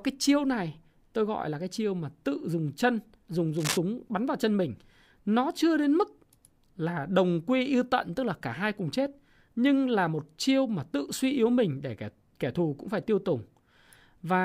cái chiêu này tôi gọi là cái chiêu mà tự dùng chân dùng dùng súng bắn vào chân mình nó chưa đến mức là đồng quy ưu tận tức là cả hai cùng chết nhưng là một chiêu mà tự suy yếu mình để kẻ kẻ thù cũng phải tiêu tùng và